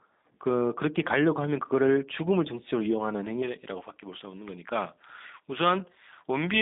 그 그렇게 가려고 하면 그거를 죽음을 정치적으로 이용하는 행위라고밖에 볼 수 없는 거니까 우선